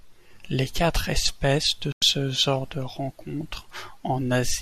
Les quatre espèces de ce genre se rencontrent en Asie